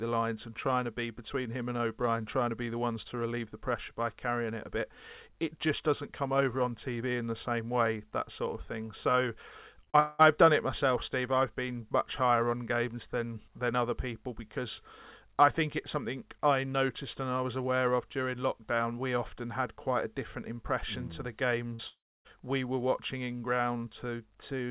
the lines and trying to be between him and O'Brien, trying to be the ones to relieve the pressure by carrying it a bit. It just doesn't come over on TV in the same way, that sort of thing. So I, I've done it myself, Steve. I've been much higher on games than, than other people because I think it's something I noticed and I was aware of during lockdown. We often had quite a different impression mm. to the games we were watching in ground to to